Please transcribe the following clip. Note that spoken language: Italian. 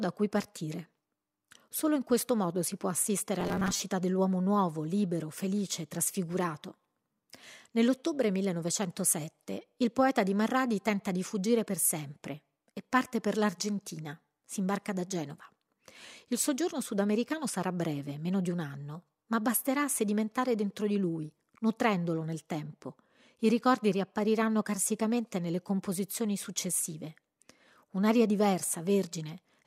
da cui partire. Solo in questo modo si può assistere alla nascita dell'uomo nuovo, libero, felice, trasfigurato. Nell'ottobre 1907 il poeta di Marradi tenta di fuggire per sempre e parte per l'Argentina, si imbarca da Genova. Il soggiorno sudamericano sarà breve, meno di un anno, ma basterà a sedimentare dentro di lui, nutrendolo nel tempo. I ricordi riappariranno carsicamente nelle composizioni successive, Un'aria diversa, vergine,